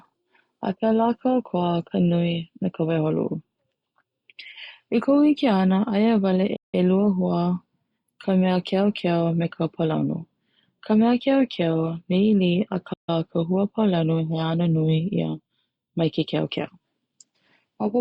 A pehea la ka ʻokoʻa ka nui me ka waihoʻoluʻu? i koʻu ʻike ana, aia wale 2 ʻano hua ka mea keʻokeʻo me ka palaunu, ka mea keʻokeʻo